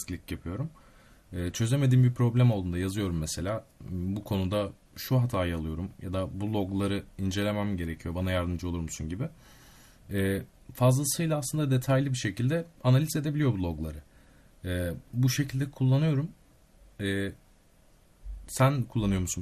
yapıyorum. E, çözemediğim bir problem olduğunda yazıyorum mesela. Bu konuda şu hatayı alıyorum ya da bu logları incelemem gerekiyor. Bana yardımcı olur musun gibi. E, fazlasıyla aslında detaylı bir şekilde analiz edebiliyor bu logları. E, bu şekilde kullanıyorum. E, Sen kullanıyor musun